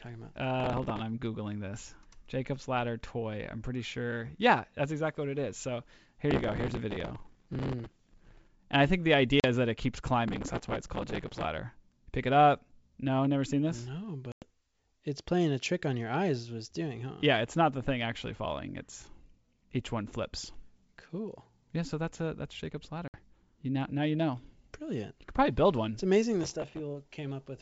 talking about. Uh, hold on, I'm googling this. Jacob's Ladder toy. I'm pretty sure. Yeah, that's exactly what it is. So here you go. Here's a video. Mm. And I think the idea is that it keeps climbing, so that's why it's called Jacob's Ladder. Pick it up. No, never seen this. No, but it's playing a trick on your eyes. Was doing, huh? Yeah, it's not the thing actually falling. It's each one flips. Cool. Yeah, so that's a that's Jacob's Ladder. You now now you know. Brilliant. You could probably build one. It's amazing the stuff people came up with